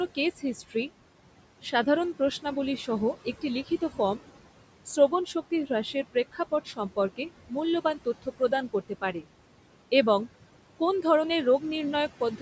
case history, সাধারণ প্রশ্নাবলী সহ একটি লিখিত ফর্ম, শ্রবণশক্তি হ্রাসের প্রেক্ষাপট সম্পর্কে মূল্যবান তথ্য প্রদান করতে পারে এবং কোন ধরনের রোগনির্ণায়ক পদ্ধতি